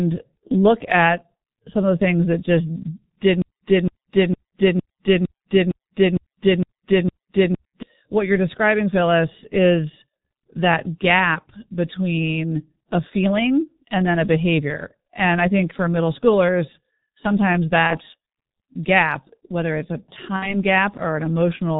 look at some of the things that just didn't what you're describing, Phyllis, is that gap between a feeling and then a behavior. And I think for middle schoolers, sometimes that gap, whether it's a time gap or an emotional